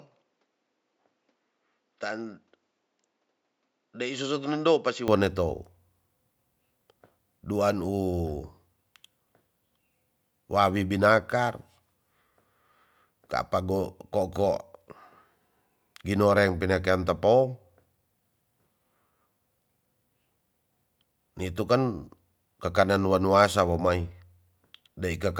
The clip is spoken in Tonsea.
tan dei susut nendo pasiwa neto duan u wawi binakar kapa go koko inoreng pine ken tepo nitu kan kekanen wanua sa wo mai dei